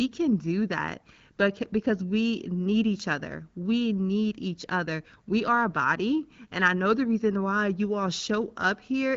can do that but because we need each other. We need each other. We are a body, and I know the reason why you all show up here